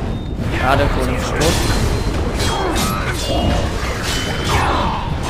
Schade, Kohle Stoß.